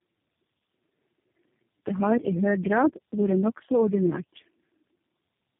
Det har, i høg grad, vore nokså ordinært.